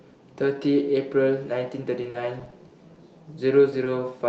thirty April nineteen thirty nine Zero Zero